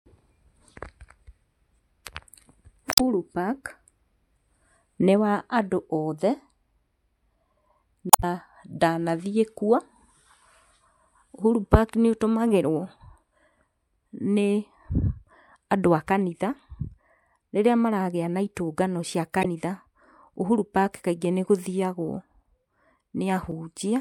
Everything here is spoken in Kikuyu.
Uhuru Park nĩ wa andũ othe, na ndanathiĩ kuo. Uhuru Park nĩ ũtũmagĩrwo nĩ andũ a kanitha, rĩrĩa maragĩa na itũngano cia kanitha, Uhuru Park kaingĩ nĩ gũthiagwo kaingĩ nĩ ahunjia